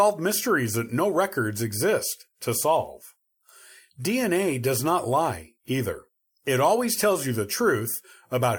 solve mysteries that no records exist to solve. DNA does not lie either. It always tells you the truth about